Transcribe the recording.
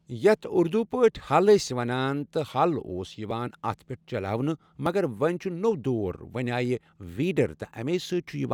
یتھ اردو پٲٹھۍ ہل ٲسۍ ونان تہٕ ہل اوس یِوان اتھ پٮ۪ٹھ چلاونہٕ مگر وۄنۍ چھُ نوُ دور وۄنۍ آیہِ ویٖڑر تہ امے سۭتۍ چھُ یوان